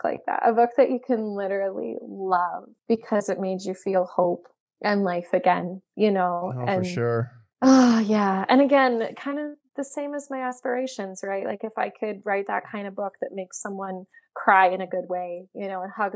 like that. A book that you can literally love because it made you feel hope and life again, you know? Oh, and, for sure. Oh, yeah. And again, kind of the same as my aspirations, right? Like if I could write that kind of book that makes someone cry in a good way, you know, and hug